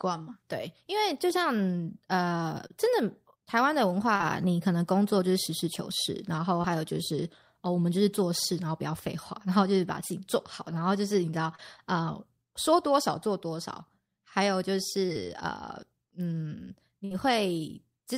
惯嘛？对，因为就像呃，真的。台湾的文化，你可能工作就是实事求是，然后还有就是哦，我们就是做事，然后不要废话，然后就是把自己做好，然后就是你知道啊，说多少做多少，还有就是呃，嗯，你会知